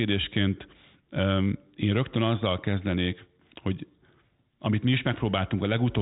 kérdésként én rögtön azzal kezdenék, hogy amit mi is megpróbáltunk a legutóbbi